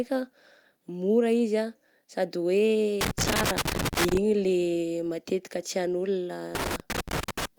ndraika mora izy ah sady hoe tsara, de iny le matetika tian'olona